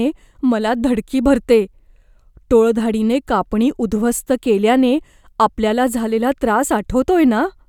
मला धडकी भरते. टोळधाडीने कापणी उद्ध्वस्त केल्याने आपल्याला झालेला त्रास आठवतोय ना?